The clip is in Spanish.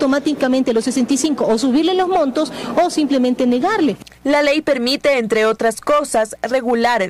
automáticamente los 65 o subirle los montos o simplemente negarle. La ley permite, entre otras cosas, regular,